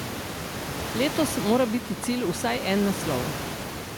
Letos mora biti cilj vsaj en naslov.